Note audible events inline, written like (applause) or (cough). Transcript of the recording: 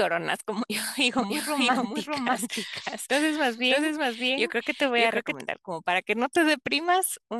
lloronas, como (laughs) yo digo, muy románticas. Entonces, más bien, yo creo que te voy a recomendar, como para que no te deprimas,